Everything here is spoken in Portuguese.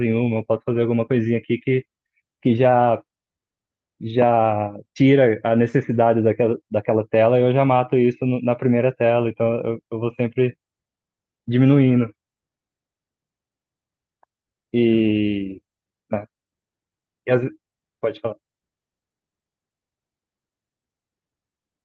em uma, Pode fazer alguma coisinha aqui que, que já, já tira a necessidade daquela, daquela tela e eu já mato isso no- na primeira tela. Então, eu, eu vou sempre diminuindo. E, né, e as, pode falar.